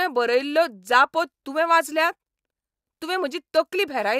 बरयल्ल्यो जापो तुवें वाचल्यात? तुवें म्हजी तकली भेरायली.